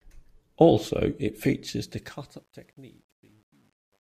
Also, it features the cut-up technique being used by